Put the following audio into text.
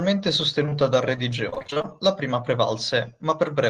sostenuta dal re di Georgia, la prima prevalse, ma per breve